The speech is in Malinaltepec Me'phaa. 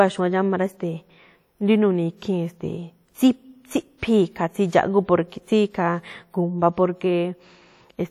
mbáa xu̱wánꞌ dxáma rá, ste̱e̱, rí nuni̱i̱ khii̱n ste̱e̱ tsí tsíꞌphii̱ khaa tsí dxáꞌgú porqué tsí khaa gu̱mba, porque